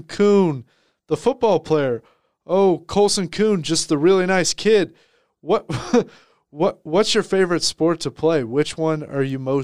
Coon the football player. Oh, Colson Coon just the really nice kid. What what what's your favorite sport to play? Which one are you most